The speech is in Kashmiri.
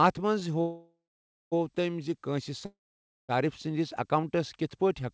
اَتھ منٛز ہوو تمۍ ز کٲنسہ صارف سٕنٛدِس اکاونٹَس کِتھ پٲٹھۍ ہیکَو